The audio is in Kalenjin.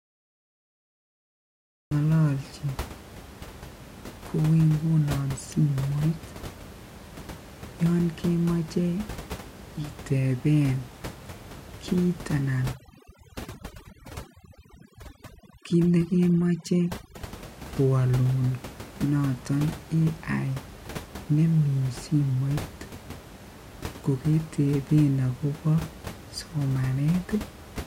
ingololchi kouu ingunon simoit yoon kemoche iteben kiit anan kiit nekemoche kowolun noton AI nemii simoit ko keteben akobo somanet